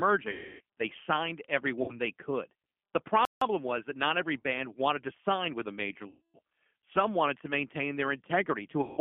emerging, they signed everyone they could. The problem was that not every band wanted to sign with a major Some wanted to maintain their integrity to